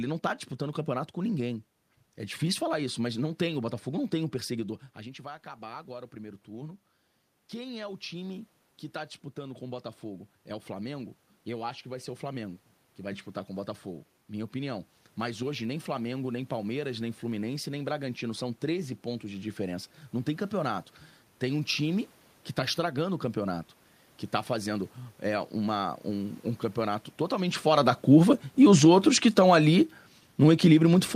não está disputando o campeonato com ninguém. É difícil falar isso, mas não tem. O Botafogo não tem um perseguidor. A gente vai acabar agora o primeiro turno. Quem é o time que tá disputando com o Botafogo? É o Flamengo? Eu acho que vai ser o Flamengo que vai disputar com o Botafogo. Minha opinião. Mas hoje nem Flamengo, nem Palmeiras, nem Fluminense, nem Bragantino. São 13 pontos de diferença. Não tem campeonato. Tem um time que tá estragando o campeonato que está fazendo é, uma, um, um, campeonato totalmente fora da curva e os outros que estão ali num equilíbrio muito forte.